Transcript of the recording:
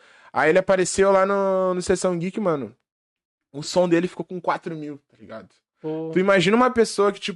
Aí ele apareceu lá no, no Sessão Geek, mano. O som dele ficou com 4 mil, tá ligado? Tu imagina uma pessoa que, tipo,